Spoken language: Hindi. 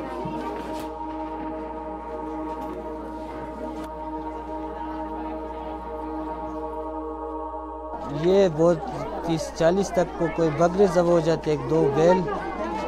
ये बहुत तीस चालीस तक को कोई बकरे जब हो जाते एक दो बैल